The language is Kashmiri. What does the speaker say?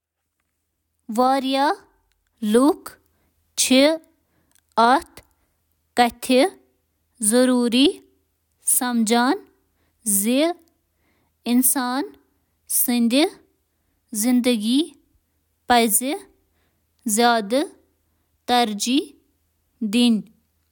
زندگی کھوتہٕ انسٲنی زندگی ترجیح دیُن